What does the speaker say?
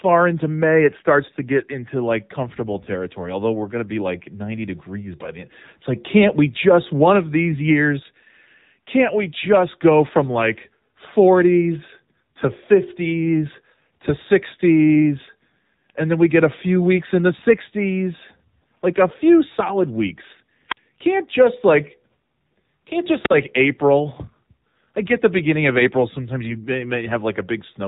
far into May, it starts to get into like comfortable territory. Although we're going to be like 90 degrees by the end. It's like can't we just one of these years can't we just go from like 40s to 50s to 60s and then we get a few weeks in the 60s, like a few solid weeks. Can't just like can't just like April. I get the beginning of April. Sometimes you may have like a big